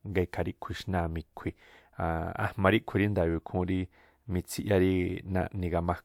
Ajma̱ riꞌkhuiñ rí nda̱yo̱o̱ ikhúún rí mitsiꞌyá naꞌni